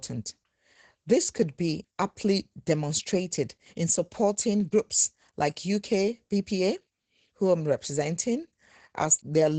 important. This could be aptly demonstrated in supporting groups like UK BPA, who I'm representing, as their